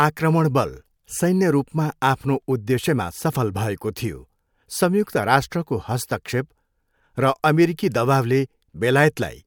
आक्रमण बल सैन्य रूपमा आफ्नो उद्देश्यमा सफल भएको थियो, संयुक्त राष्ट्रको हस्तक्षेप र अमेरिकी दबाउले बेलायतलाई